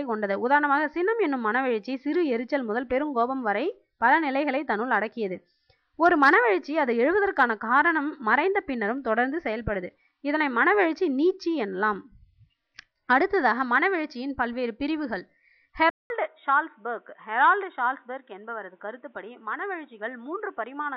கொண்டது உதாரணமாக சினம் என்னும் மனவெழுச்சி சிறு எரிச்சல் முதல் பெருங்கோபம் வரை பல நிலைகளை தன்னுள் அடக்கியது ஒரு மனவெழுச்சி அதை எழுவதற்கான காரணம் மறைந்த பின்னரும் தொடர்ந்து செயல்படுது இதனை மனவெழுச்சி நீச்சி எனலாம் அடுத்ததாக மனவெழுச்சியின் பல்வேறு பிரிவுகள் ஹெரால்டு ஷால்ஸ்பர்க் ஹெரால்டு ஷால்ஸ்பர்க் என்பவரது கருத்துப்படி மனவெழுச்சிகள் மூன்று பரிமாணங்களில்